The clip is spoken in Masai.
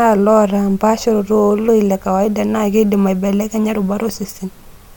naa loota empaasharoto oloik lekawaida na keidim aibelekenya rubat osesen.